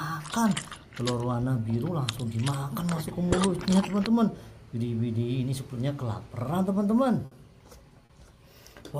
dimakan telur warna biru langsung dimakan masuk ke mulutnya teman-teman jadi ini sepertinya kelaparan teman-teman